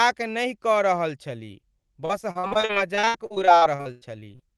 नहि कऽ रहल छलीह, बस हमर मजाक उड़ा रहल छलीह।